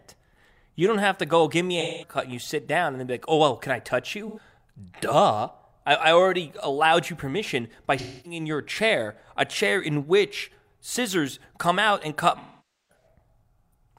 You don't have to go, give me and you sit down and then be like, oh, well, can I touch you? Duh. I, I already allowed you permission by in your chair, a chair in which scissors come out and cut